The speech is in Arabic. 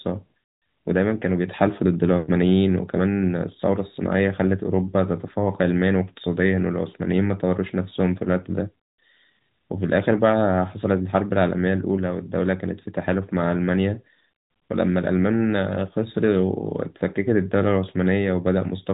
ودايما كانوا بيتحالفوا ضد العثمانيين وكمان الثورة الصناعية خلت أوروبا تتفوق علميا واقتصاديا والعثمانيين ما طوروش نفسهم في الوقت ده وفي الآخر بقى حصلت الحرب العالمية الأولى والدولة كانت في تحالف مع ألمانيا ولما الألمان خسر واتفككت الدولة العثمانية وبدأ مصطفى